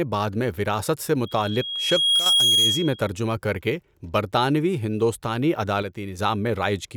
بعد میں وراثت سے متعلق شق کا انگریزی میں ترجمہ کرکے برطانوی ہندوستانی عدالتی نظام میں رائج